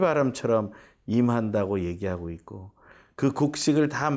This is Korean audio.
바람처럼 임한다고 얘기하고 있고 그 곡식을 다